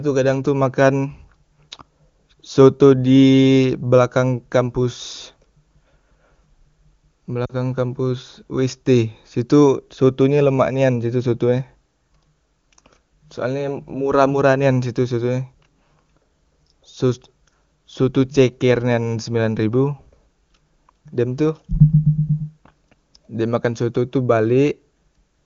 tu kadang tu makan soto di belakang kampus, belakang kampus ust situ soto nye lemak nian situ soto e, soal e yang murah- murah nian itu soto e, sos soto ceker nian sembilan ribu, dem tu dem makan soto tu balek